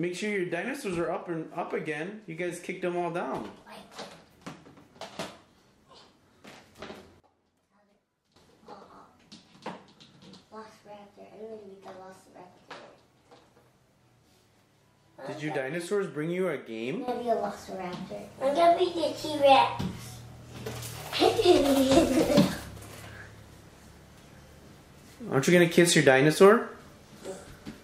make sure your dinosaurs are up and up again. You guys kicked them all down. Uh-uh. I'm gonna be the Did you dinosaurs bring you a game? I'm gonna be a Velociraptor. I'm gonna be the T-Rex. Aren't you gonna kiss your dinosaur?